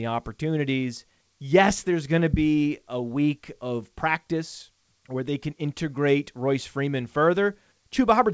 the opportunities. Yes, there's going to be a week of practice where they can integrate Royce Freeman further. Chuba Hubbard's